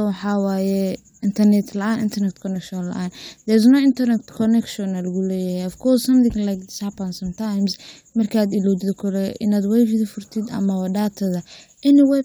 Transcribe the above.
waxaa waye internet laan, internet connection laan.No internet connection aa luguleyehe Of course something like this happens sometimes markad ilowdid oo kale in ad wayfaga furtid oo kale ama wa datada any